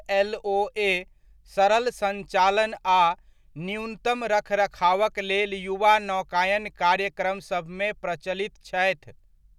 LOA, सरल संचालन आ न्यूनतम रखरखावक लेल युवा नौकायन कार्यक्रमसभमे प्रचलित छथि।